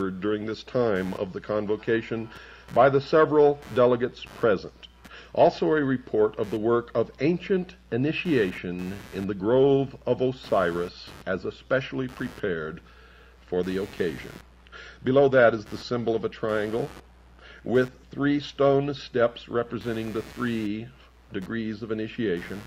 during this time of the convocation by the several delegates present. Also a report of the work of ancient initiation in the grove of Osiris as especially prepared for the occasion. Below that is the symbol of a triangle with three stone steps representing the three degrees of initiation